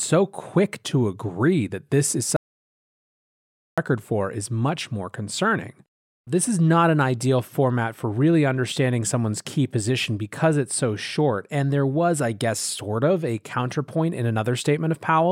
so quick to agree that this is record for is much more concerning. This is not an ideal format for really understanding someone's key position because it's so short. And there was, I guess, sort of a counterpoint in another statement of Powell's,